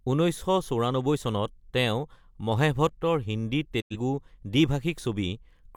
১৯৯৪ চনত তেওঁ মহেশ ভট্টৰ হিন্দী-তেলেগু দ্বি-ভাষিক ছবি